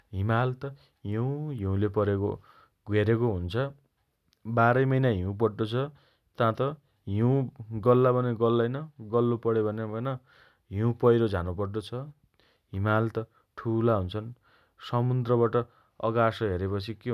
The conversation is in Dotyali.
हिमाल त हिउँ हिउँले परेको घेरेको हुन्छ । बाह्रै महिना हिउँ पड्डो छ । ताँ त हिउँ गल्ला पनि गल्लैन । गल्लो पणेपनि हिउँ पहिरो झानो पड्डो छ । हिमाल त ठूला हुना छन् । समुन्द्रबाट अकाश हेरेपछि के